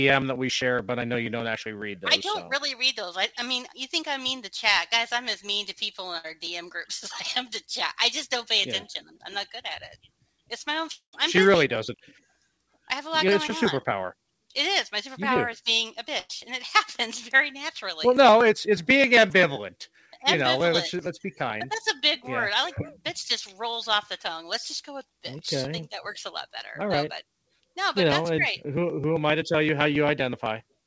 DM that we share, but I know you don't actually read those. I don't so. really read those. I, I, mean, you think I mean the chat, guys? I'm as mean to people in our DM groups as I am to chat. I just don't pay attention. Yeah. I'm not good at it. It's my own she, I'm she busy. really doesn't. I have a lot. Yeah, it's your on. superpower. It is. My superpower is being a bitch, and it happens very naturally. Well, no, it's it's being ambivalent. ambivalent. You know, let's let's be kind. But that's a big word. Yeah. I like bitch. Just rolls off the tongue. Let's just go with bitch. Okay. I think that works a lot better. All right. No, but, no, but you that's great. Who who am I to tell you how you identify?